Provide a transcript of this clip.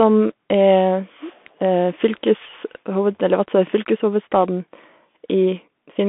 som er fylkeshoved eller Vadsø er fylkeshovedstaden i